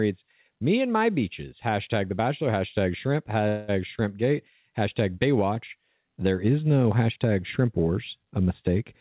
reads, Me and my beaches, hashtag The Bachelor, hashtag shrimp, hashtag shrimpgate, hashtag Baywatch. There is no hashtag shrimp wars, a mistake.